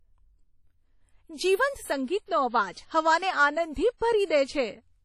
જીવંત સંગીતનો અવાજ હવાને આનંદથી ભરી દે છે.